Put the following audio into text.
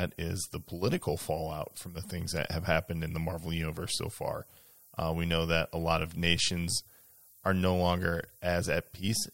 that is the political fallout from the things that have happened in the Marvel Universe so far. Uh, we know that a lot of nations are no longer as at peace